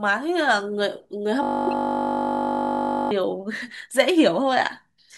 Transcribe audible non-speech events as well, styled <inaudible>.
mà thế là người người hâm điều <laughs> dễ hiểu thôi ạ